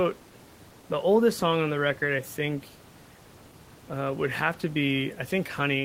the oldest song on the record i think uh would have to be i think honey